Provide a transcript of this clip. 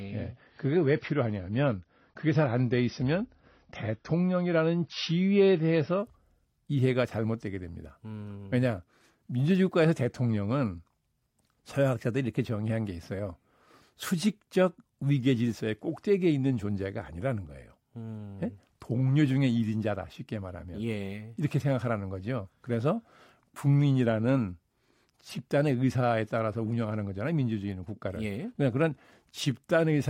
예. 그게 왜 필요하냐면 그게 잘 안 돼 있으면 대통령이라는 지위에 대해서 이해가 잘못되게 됩니다. 음. 왜냐 민주주의 국가에서 대통령은 서양학자들이 이렇게 정의한 게 있어요. 수직적 위계 질서의 꼭대기에 있는 존재가 아니라는 거예요. 음. 예? 동료 중에 1인자다 쉽게 말하면 예. 이렇게 생각하라는 거죠. 그래서 국민이라는 집단의 의사에 따라서 운영하는 거잖아요. 민주주의는 국가를. 예. 그러니까 그런 집단